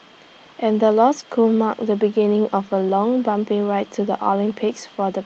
and the loss could mark the beginning of A long bumpy ride to the Olympics for the